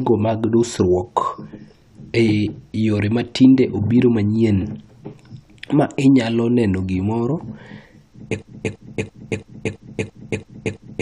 gigo mag dusruok e i yore matinde obiro manyien ma inyalo neno gimoro e